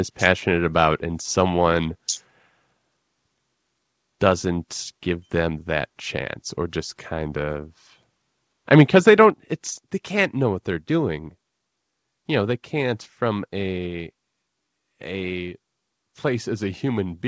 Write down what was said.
is passionate about and someone doesn't give them that chance or just kind of I mean, because they don't. It's they can't know what they're doing. You know, they can't from a a place as a human